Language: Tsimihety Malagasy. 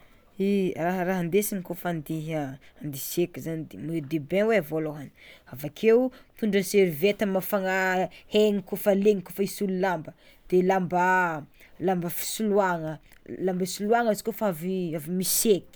I raha raha ndesina kôfa ande ande hiseky zany de maillot de bain hoe voalohany, avakeo mitondra seriveta hamafagna hegny kôfa legny kôfa hisolo lamba, de lamba lamba fisoloàgna, lamba hisoloàgna izy kôfa avy avy miseky.